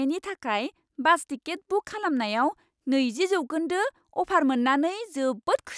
थाखाय bus ticket book खालामनायाव नैजि जौखोन्दो अफार मोन्नानै जोबोद